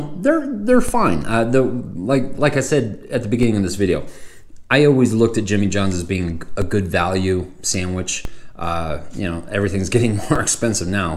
they're they're fine. Uh, the like like I said at the beginning of this video, I always looked at Jimmy John's as being a good value sandwich. Uh, you know, everything's getting more expensive now.